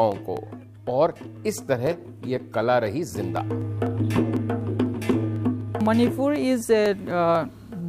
को और इस तरह ये कला रही जिंदा मणिपुर इज ए